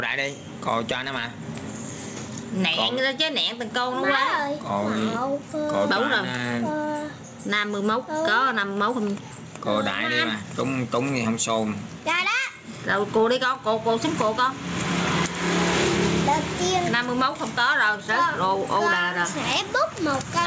đại đi cò cho nó mà nạn ra chứ nẹn từng con nó quá cậu cậu đủ rồi năm mươi mốt ừ. có năm mốt không cậu đại đi mà trúng trúng gì không xôn rồi đó rồi cô đi con cô cô xuống cô con 50 mẫu không có rồi rất ô, ô đà rồi sẽ bóp một con